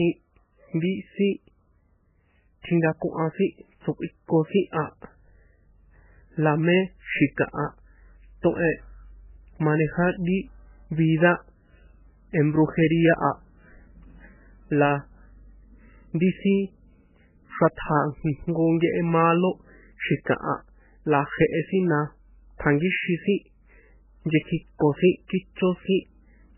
ri sin tjinkakohan sin tsokꞌuikon sin a la mé xi̱kaha tóhen manejar ri vida en brujeria a la ri sin xrátja jnko nkehe malo xi̱kaha la jehe sin na tjankíxin sin nchekjiko kícho sin